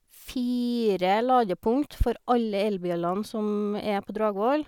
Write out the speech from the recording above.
fire ladepunkt for alle elbilene som er på Dragvoll.